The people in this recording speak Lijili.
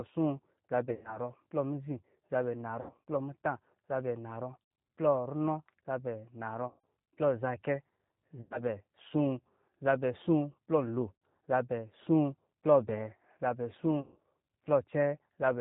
aso, zabɛ naarɔ plɔ mizi, zabɛ naarɔ plɔ muta, zabɛ naarɔ plɔ runɔ, zabɛ naarɔ plɔ zacɛ, zabɛ aso, zabɛ aso plɔ lo, zabɛ aso plɔ abɛɛ, zabɛ aso plɔ acɛɛ, zabɛ